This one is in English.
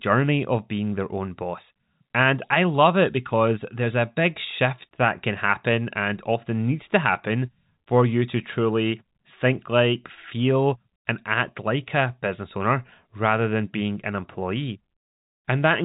journey of being their own boss. And I love it because there's a big shift that can happen and often needs to happen for you to truly think like, feel, and act like a business owner rather than being an employee. And that